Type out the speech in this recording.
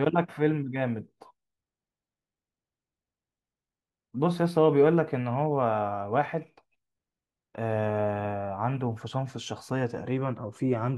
بيقول لك فيلم جامد بص يا اسطى هو بيقول لك ان هو واحد آه عنده انفصام في الشخصيه تقريبا او في عنده